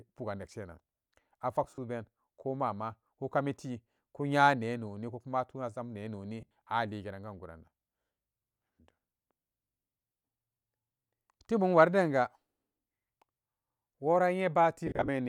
pugan nekshinan afak su'u ben ko mama ku kamiti ku nya nenoni ko kuma atunan asam ne noni an aligeran ganguran, ti mum wari denga wora nyen ba tikamen ni